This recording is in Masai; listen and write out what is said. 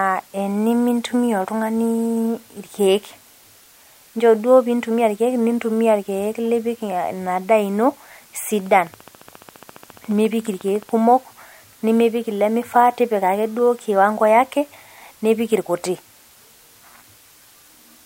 teni mintumia oltung'ani irkeek. Ncho duo pee intumoa irkeek mintumia irkeek lipik ina daa into sidan. Nipik irkeek kumok nemipik ilemifaa tepika Ake duo kiwango yake nipik irkutik.